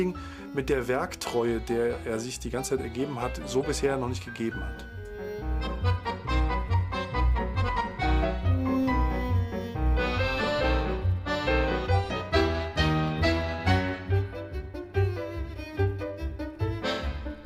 Dingen mit der Werktreue, der er sich die ganze Zeit ergeben hat, so bisher noch nicht gegeben hat.